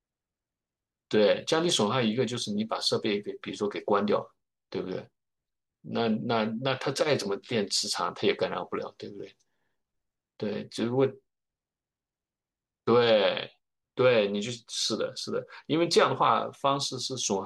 对，降低损害一个就是你把设备给，比如说给关掉，对不对？那那那它再怎么电磁场，它也干扰不了，对不对？对，只不过对，对，你就是的，是的，因为这样的话，方式是损